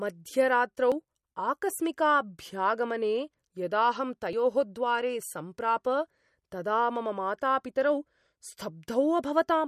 मध्यरात्रौ आकस्मिकाभ्यागमने यदाहं तयोः द्वारे समप्राप तदा मम मातापितरौ स्तब्धौ अभवताम्।